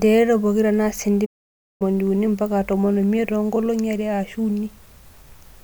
Nterere pokira naa sentimitai tomoniuni mpaka tomon omiet too nkolong'I are aashu uni.